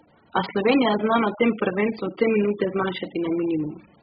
A Slovenija zna na tem prvenstvu te minute zmanjšati na minimum.